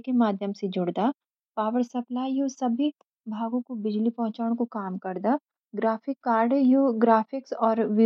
माध्यम सैं जोड़दा। पावर सप्लाई: यू सबी भागू कु बिजली पहुंचाण कु काम करदा। Graphics card (G P U ): यू ग्राफिक्स और